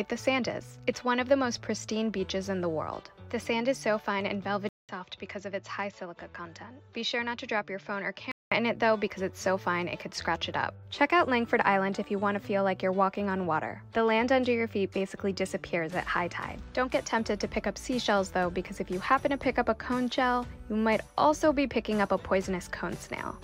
the sand is. It's one of the most pristine beaches in the world. The sand is so fine and velvety soft because of its high silica content. Be sure not to drop your phone or camera in it though because it's so fine it could scratch it up. Check out Langford Island if you want to feel like you're walking on water. The land under your feet basically disappears at high tide. Don't get tempted to pick up seashells though because if you happen to pick up a cone shell, you might also be picking up a poisonous cone snail.